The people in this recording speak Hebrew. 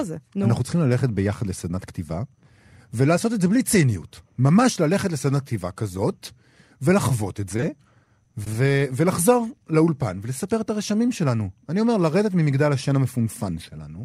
הזה? נו. אנחנו צריכים ללכת ביחד לסדנת כתיבה, ולעשות את זה בלי ציניות. ממש ללכת לסדנת כתיבה כזאת. ולחוות את זה, ו- ולחזור לאולפן ולספר את הרשמים שלנו. אני אומר, לרדת ממגדל השן המפונפן שלנו,